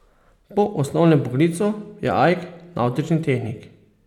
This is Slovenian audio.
Po osnovnem poklicu je Ajk navtični tehnik.